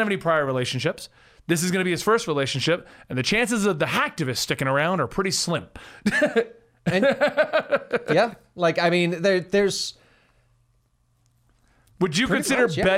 have any prior relationships. This is going to be his first relationship, and the chances of the hacktivist sticking around are pretty slim. and, yeah, like I mean, there, there's. Would you consider much, yeah. Betty